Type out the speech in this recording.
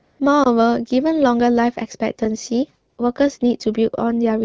moreover given longer life expectancy workers need to build on their